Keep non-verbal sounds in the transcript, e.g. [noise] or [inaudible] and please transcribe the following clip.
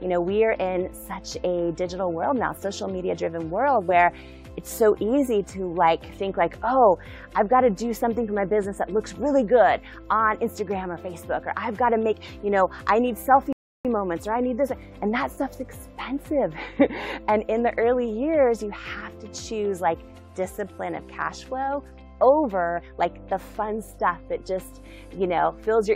You know, we are in such a digital world now, social media driven world where it's so easy to like think like, oh, I've got to do something for my business that looks really good on Instagram or Facebook, or I've got to make, you know, I need selfie moments or I need this. And that stuff's expensive. [laughs] and in the early years, you have to choose like discipline of cash flow over like the fun stuff that just, you know, fills your